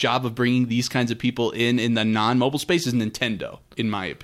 job of bringing these kinds of people in in the non mobile space is Nintendo, in my